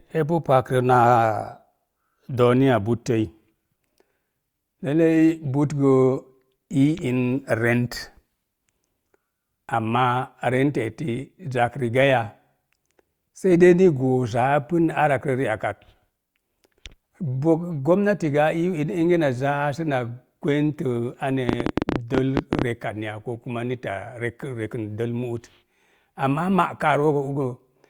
epu pakrə na dooni a buttəi, lellei, but gə, i in rent, amaa renta eti zak rigaya. Sai dei ni goosa pun arak rə ri'ak, bo, gomnati gə a iu in inge na zaa səna gwentə ana dəl rekan ya ko nita rek rekən dəl mu'ut. Amaa ma'kaa rook rə,